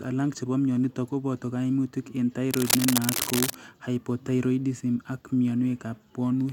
alak chebo mionitok koboto kaimutik eng' thyroid nenaat kou hypothyroidism ak mionwekab buonwek